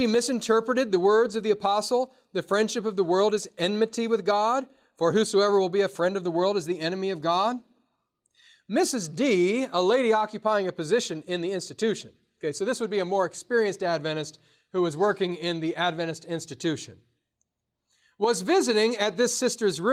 she misinterpreted the words of the apostle, the friendship of the world is enmity with God, for whosoever will be a friend of the world is the enemy of God? Mrs. D, a lady occupying a position in the institution. Okay, so this would be a more experienced Adventist who was working in the Adventist institution. Was visiting at this sister's room